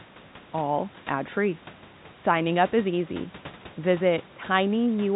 all ad free. Signing up is easy. Visit